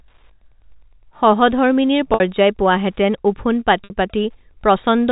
সহধৰ্মিনীৰ পৰ্যায় পোৱাহেঁতেন ওফোন্দ পাতি পাতি প্ৰচণ্ড